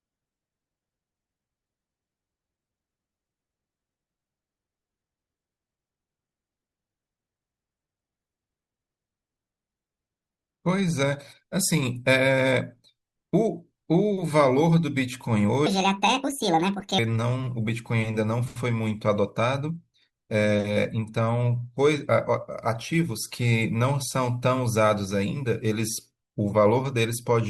Pois é, assim, O, o valor do Bitcoin hoje, ele é até oscila, né? Porque não, o Bitcoin ainda não foi muito adotado. É, então, coi- a- a- ativos que não são tão usados ainda, eles, o valor deles pode